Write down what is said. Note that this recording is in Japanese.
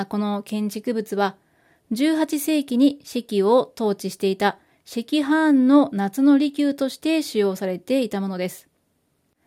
この建築物は18世紀に四季を統治していた赤飯の夏の利休として使用されていたものです。